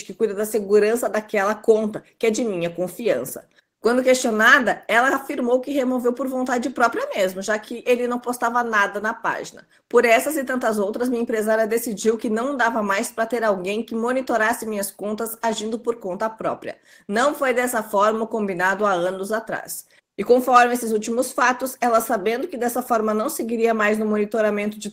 que cuida da segurança daquela conta, que é de minha confiança. Quando questionada, ela afirmou que removeu por vontade própria mesmo, já que ele não postava nada na página. Por essas e tantas outras, minha empresária decidiu que não dava mais para ter alguém que monitorasse minhas contas agindo por conta própria. Não foi dessa forma o combinado há anos atrás. E conforme esses últimos fatos, ela sabendo que dessa forma não seguiria mais no monitoramento de